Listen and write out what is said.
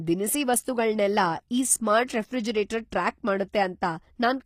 ದಿನಸಿ ವಸ್ತುಗಳ್ನೆಲ್ಲ ಈ ಸ್ಮಾರ್ಟ್ ರೆಫ್ರಿಜರೇಟರ್ ಟ್ರ್ಯಾಕ್ ಮಾಡುತ್ತೆ ಅಂತ ನಾನ್‌